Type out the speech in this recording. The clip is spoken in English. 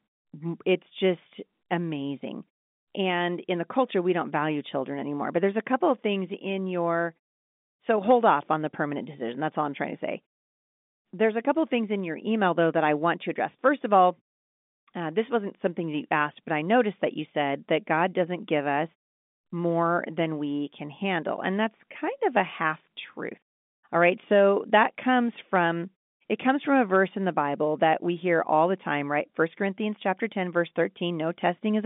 It's just amazing. And in the culture, we don't value children anymore. But there's a couple of things in your, so hold off on the permanent decision. That's all I'm trying to say. There's a couple of things in your email, though, that I want to address. First of all, uh, this wasn't something that you asked, but I noticed that you said that God doesn't give us more than we can handle. And that's kind of a half truth. All right. So that comes from it comes from a verse in the Bible that we hear all the time, right? 1 Corinthians chapter 10 verse 13, no testing has